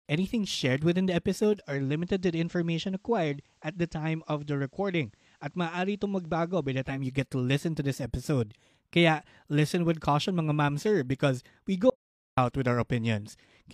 Anything shared within the episode are limited to the information acquired at the time of the recording at maaari itong magbago by the time you get to listen to this episode. Kaya listen with caution mga ma'am sir because we go out with our opinions.